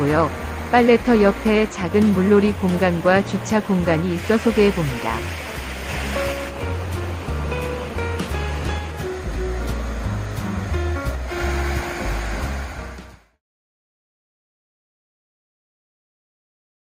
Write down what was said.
보여 빨래터 옆에 작은 물놀이 공간과 주차 공간이 있어 소개해봅니다.